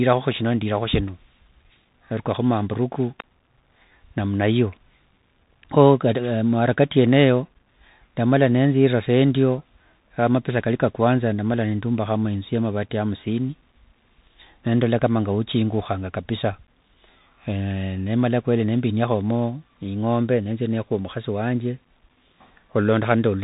endiraho hushino, endiraho hushino, erukaho maavuruku, namna hiyo, ho muarakati yene eyo ndaamala netsirira sa endio, kata mapesa kari ka kwanza ndaamala neyumbahira inzu ya amavati hamsini, nendola kama nge uchinguha kabisaa, naye nemala kweli nembinyahomo ing'ombe nenzia neehwa omuhasi wanje hulondokhana nde luyia